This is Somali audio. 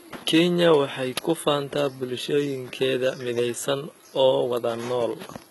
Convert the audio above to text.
Kenya waxay ku faantaa bulshooyinkeeda midaysan oo wada nool.